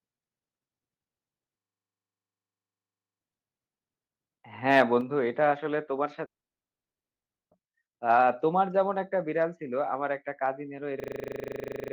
হ্যাঁ বন্ধু এটা আসলে তোমার সাথে আহ, তোমার যেমন একটা বিড়াল ছিল আমার একটা কাজিনেরও